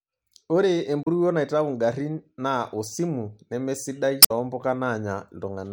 Ore empuruo naitayu ngarin naa osimu nemesidai toompuka naanya iltung'ana.